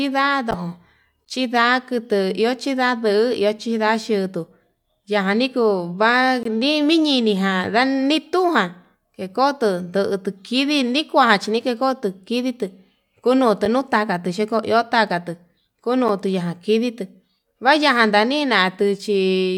ndado chinda kutuu iho chindadiu ho chinda yutuu, yanikuu va'a yanini jan nituján tikoto tutu nikua chíkoto kidii to'o kunuu nutaka chi toko iho taka tuu kuno xhiyakiditu, vayan jantanina tuchí